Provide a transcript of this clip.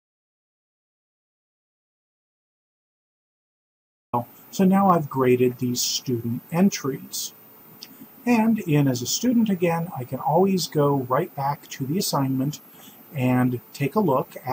well. So now I've graded these student entries. And in as a student again, I can always go right back to the assignment and take a look